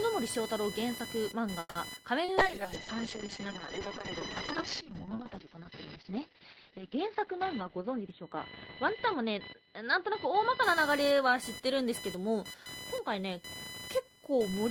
森章太郎原作漫画「仮面ライダー」を参照にしながら描かれる新しい物語となってるんですね。え原作漫画ご存知でしょうかワンタンもねなんとなく大まかな流れは知ってるんですけども今回ね結構盛